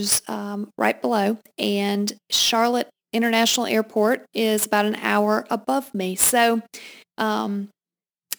is um, right below, and Charlotte International Airport is about an hour above me. So um,